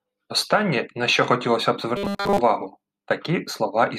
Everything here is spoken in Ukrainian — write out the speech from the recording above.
Останнє, на що хотілося б звернути увагу, – такі слова із